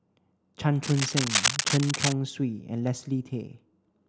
Chan Chun Sing Chen Chong Swee and Leslie Tay